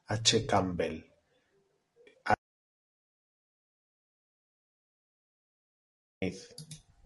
H. Campbell, Smith.